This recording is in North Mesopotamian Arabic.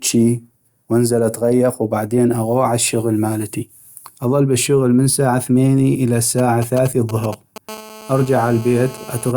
وجي ، وانزل اتغيق ، وبعدين اغوح عالشغل مالتي ، اضل بالشغل من ساعة اثميني إلى ساعة ثاثي الظهغ ، ارجع عالبيت